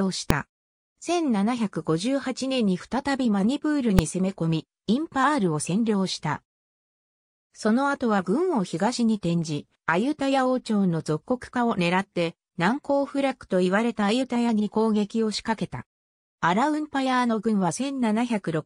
した。1758年に再びマニプールに攻め込み、インパールを占領した。その後は軍を東に転じ、アユタヤ王朝の属国化を狙って、南高フラクと言われたアユタヤに攻撃を仕掛けた。アラウンパヤーの軍は1760